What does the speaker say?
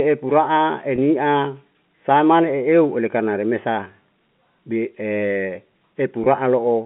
le'e pura'a e ni'a sahae mane e eu oleh karna re mesa bi e pura'a lo'o